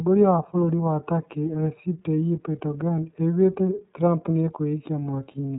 wa bũrũri wa Turkey Recep Tayyip Erdogan augite" Trump egweikia mwakinĩ"